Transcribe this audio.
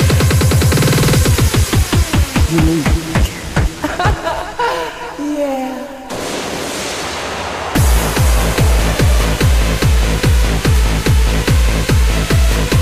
unique.